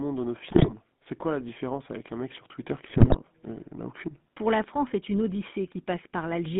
monde dans nos films, c'est quoi la différence avec un mec sur Twitter qui s'énerve euh, Il n'y en a aucune. Pour la France, c'est une odyssée qui passe par l'Algérie,